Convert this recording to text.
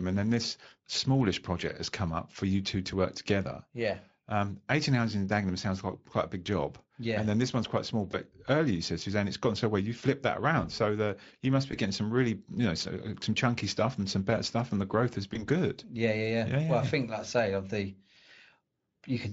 and then this smallish project has come up for you two to work together. Yeah. Um, 18 houses in Dagenham sounds like quite a big job. Yeah. And then this one's quite small, but earlier you said, Suzanne, it's gone so well. You flipped that around. So the, you must be getting some really, you know, so, some chunky stuff and some better stuff and the growth has been good. Yeah. Yeah. Yeah. yeah well, yeah. I think, like I say, of the, you can